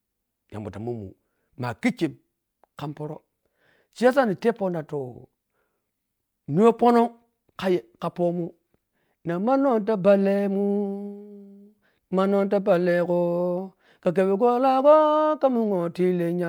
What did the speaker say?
yamba ta munmun ma’akhikhem khmphoro siyasa nhitypo na to nhiyho phonok khayha khaphomun nha”singing manhoh ta bllemuuu-manhoh ta ballegooo- kepgho lahgho khan munhiti lennyaaa